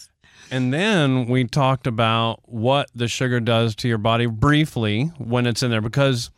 And then we talked about what the sugar does to your body briefly when it's in there because